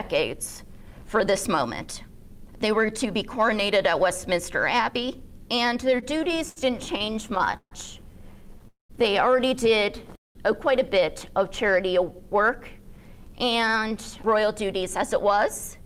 decades for this moment. They were to be coronated at Westminster Abbey, and their duties didn't change much. They already did uh, quite a bit of charity work and royal duties as it was.